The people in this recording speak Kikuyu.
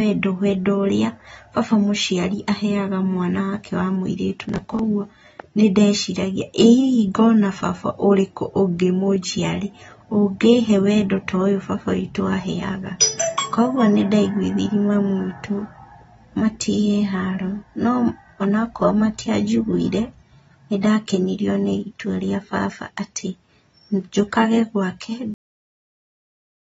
wendo, wendo ũrĩa baba mũciari aheaga mwana wake wa mũirĩtu, na kwoguo nĩndeciragia, ĩĩ hihi ngona baba ũrĩkũ ũngĩ mũnjiari ũngĩhe wendo ta ũyũ baba witũ aheaga kwoguo nĩ ndaiguithirie mamu witũ, matige haro no onakorwo matianjiguire nĩ ndakenirio nĩ itua rĩa baba atĩ njũkage gwake,